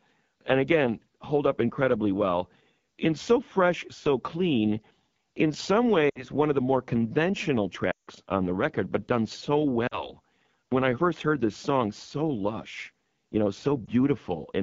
And again, hold up incredibly well. In So Fresh, So Clean, in some ways, one of the more conventional tracks on the record, but done so well when I first heard this song, so lush, you know, so beautiful in